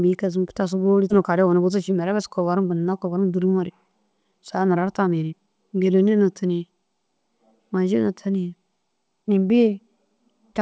îyi kazumare tasu bôli siladu kari owoni buzu cii mire bes kogorum ginna kogorum dûrumoore saga muraru tamu yeni. Gîleni na tunii maaji na tunii imbi ta